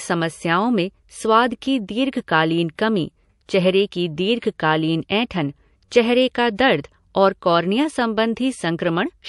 समस्याओं में स्वाद की दीर्घकालीन कमी, चेहरे की दीर्घकालीन ऐंठन, चेहरे का दर्द और कॉर्निया संबंधी संक्रमण